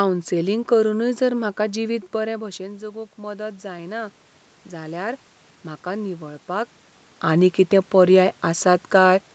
counselling करूनय जर म्हाका जिवीत बरे भशेन जगूंक मदत जायना जाल्यार म्हाका निवळपाक आनी कितें पर्याय आसात काय